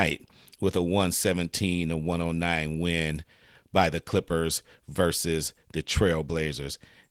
night with a 117 to 109 win by the Clippers versus the Trailblazers.